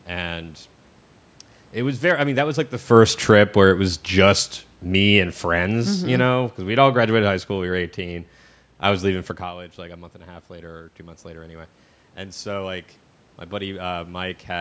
and it was very. I mean, that was like the first trip where it was just me and friends, mm-hmm. you know, because we'd all graduated high school. We were eighteen. I was leaving for college like a month and a half later, or two months later, anyway. And so like my buddy uh, Mike